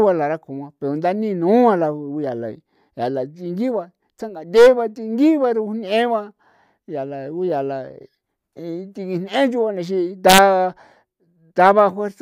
pero la ku yaa la dii nchringi ba changa theba la thingii baru ñee yaa la ku yaa la bee tingin'en choo ba nixin thaba thaba fuerza